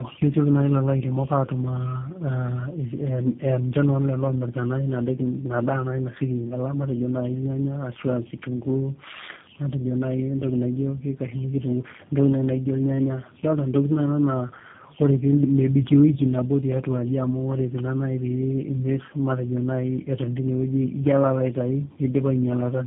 kesieki nai lairemok atum tenemir enadaa nasieki ainyala nijo irnyanya, kitunguu matejo irnyanya ntokitin nona na mebik ewiki tiatua aji amu ore nai pimir etom tinewueji na idipa ainyalata